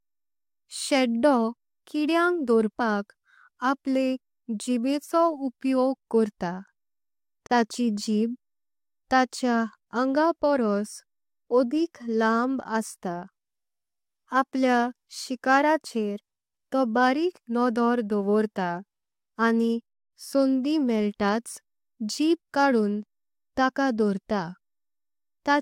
शेड्डो किदेन्क दॊरपाक आपले जिबेचॊ उपयॊग करता। ताची जिब ताच्या आंगापॊरॊस ओदिक लांब असता। आपल्या शिकाराचेर तॊ बारिक नॊदर दॊर्ता आनी सॊंधी। मेळटाच जिब काडुन तका दॊर्ता